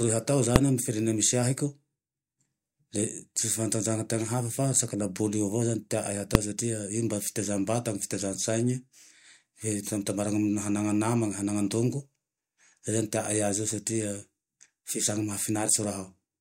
hatao zane e amin'ny firene misy ahiko de tsisy fanatanjahantena hafa fa labôly io avao zane ty tia ay hatao satria io mba titezam-bata, fitezan-tsaigne, hitambara ame hanagne nama hananan-dongo. Zay zane tea ay aze io satria fihisagny mahafiritsy raha io.